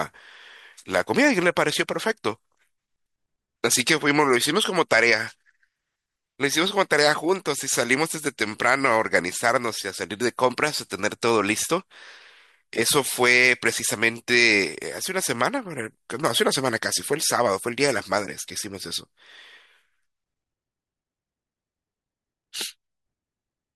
la comida y le pareció perfecto. Así que fuimos, lo hicimos como tarea, lo hicimos como tarea juntos y salimos desde temprano a organizarnos y a salir de compras, a tener todo listo. Eso fue precisamente eh, hace una semana, bueno, no, hace una semana casi, fue el sábado, fue el Día de las Madres que hicimos eso.